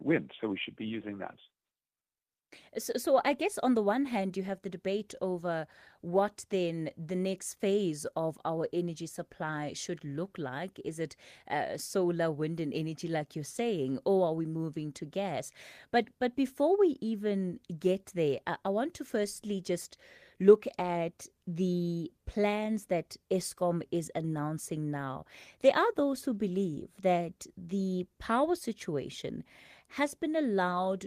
wind, so we should be using that. So, so, I guess on the one hand, you have the debate over what then the next phase of our energy supply should look like. Is it uh, solar, wind, and energy, like you're saying, or are we moving to gas? But but before we even get there, I, I want to firstly just look at the plans that Eskom is announcing now. There are those who believe that the power situation has been allowed